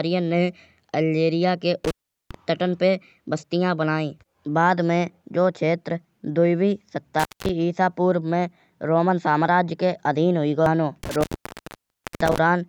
ने अल्जीरिया के तटान पे बस्तियां बनाई। बाद में जौ क्षेत्र द्वीबी सदी ईसा पूर्व में रोमन साम्राज्य के अधीन हुई गाओ। दौरान